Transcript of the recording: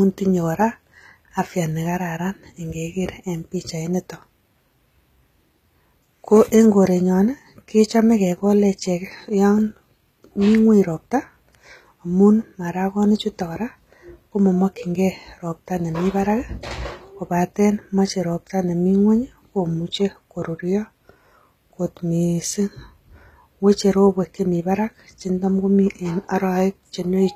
tinye kora afya nekararan ng'eker en pichainitok. Ko en korenyon, kechome kekol echek, Yan mii ngweny ropta amun, maragonichuto kora komokyinkee ropta nemi barak, kobaten moche ropta nemi ngweny komuche koruryo ng'ot mising. Weche ropwek chemi barak chetam komii en